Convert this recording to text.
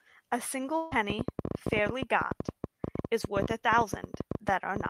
A single penny fairly got is worth a thousand that are not.